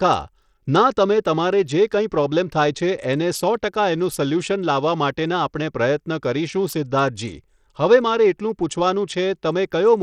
ટકા. ના તમે તમારે જે કંઈ પ્રોબ્લેમ થાય છે એને સો ટકા એનું સૉલ્યુશન લાવવા માટેનાં આપણે પ્રયત્ન કરીશું સિદ્ધાર્થજી હવે મારે એટલું પૂછવાનું છે તમે કયો